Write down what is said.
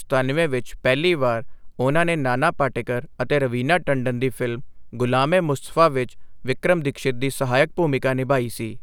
ਸਤਨਵੇਂ ਵਿੱਚ ਪਹਿਲੀ ਵਾਰ ਉਹਨਾਂ ਨੇ ਨਾਨਾ ਪਾਟੇਕਰ ਅਤੇ ਰਵੀਨਾ ਟੰਡਨ ਦੀ ਫਿਲਮ ਗੁਲਾਮ ਏ ਮੁਸਤਫਾ ਵਿੱਚ ਵਿਕਰਮ ਦੀਕਸ਼ਿਤ ਦੀ ਸਹਾਇਕ ਭੂਮਿਕਾ ਨਿਭਾਈ ਸੀ।